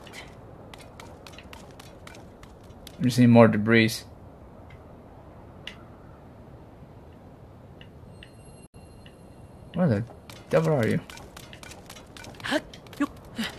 I'm just seeing more debris. Where the devil are you?